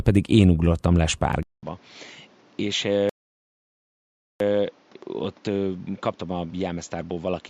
pedig én ugrottam le spárgába. És ö, ott ö, kaptam a jelmeztárból